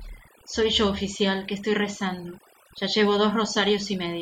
soy yo, oficial , que estoy rezando. ya llevo dos rosarios y medio